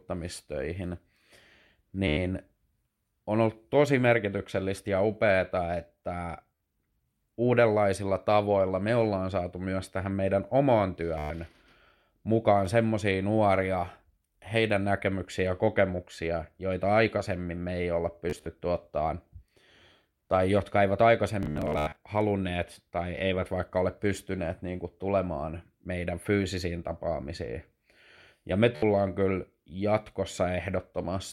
vaikuttamistöihin. Niin on ollut tosi merkityksellistä ja upeaa, että uudenlaisilla tavoilla me ollaan saatu myös tähän meidän omaan työhön mukaan semmoisia nuoria, heidän näkemyksiä ja kokemuksia, joita aikaisemmin me ei olla pystytty ottaan tai jotka eivät aikaisemmin ole halunneet tai eivät vaikka ole pystyneet niin kuin, tulemaan meidän fyysisiin tapaamisiin. Ja me tullaan kyllä jatkossa ehdottomasti